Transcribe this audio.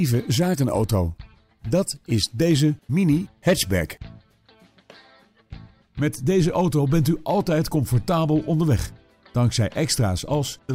zakenauto. Dat is deze mini hatchback. Met deze auto bent u altijd comfortabel onderweg, dankzij extra's als een